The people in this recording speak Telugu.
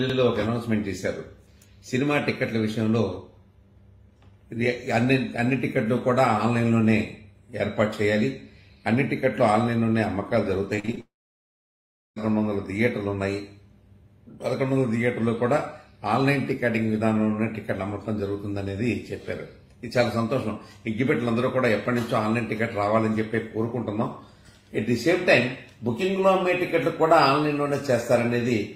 ఒక అనౌన్స్మెంట్ చేశారు సినిమా టిక్కెట్ల విషయంలో అన్ని అన్ని టికెట్లు కూడా ఆన్లైన్లోనే ఏర్పాటు చేయాలి అన్ని టికెట్లు ఆన్లైన్లోనే అమ్మకాలు జరుగుతాయి పదకొండు వందల థియేటర్లు ఉన్నాయి పదకొండు వందల థియేటర్లు కూడా ఆన్లైన్ టికెటింగ్ విధానంలోనే టికెట్లు అమ్మకం జరుగుతుందనేది చెప్పారు ఇది చాలా సంతోషం ఎగ్జిబిట్లందరూ అందరూ కూడా ఎప్పటి నుంచో ఆన్లైన్ టికెట్ రావాలని చెప్పి కోరుకుంటున్నాం ఎట్ ది సేమ్ టైం బుకింగ్లో అమ్మే టికెట్లు కూడా ఆన్లైన్లోనే చేస్తారనేది